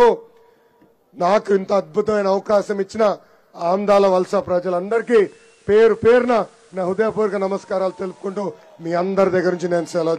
నాకు ఇంత అద్భుతమైన అవకాశం ఇచ్చిన ఆందాల వలస ప్రజలందరికీ పేరు పేరున నా హృదయపూర్వక నమస్కారాలు తెలుపుకుంటూ మీ అందరి దగ్గర నుంచి నేను సెలవు